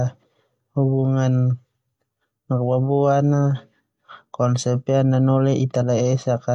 hubungan komunitas a konsep ia nanoli ita laesak a